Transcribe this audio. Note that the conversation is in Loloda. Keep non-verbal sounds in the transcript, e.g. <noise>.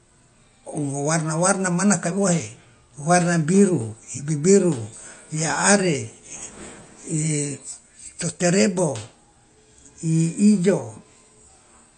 <hesitation> o warna warna mana ka wohe warna biru i bibiru ya aare <hesitation> i totorebo iijo